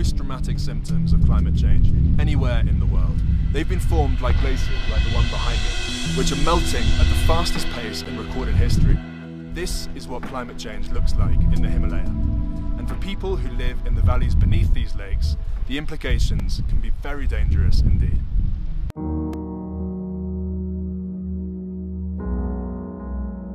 dramatic symptoms of climate change anywhere in the world. They've been formed like glaciers, like the one behind me, which are melting at the fastest pace in recorded history. This is what climate change looks like in the Himalaya. And for people who live in the valleys beneath these lakes, the implications can be very dangerous indeed.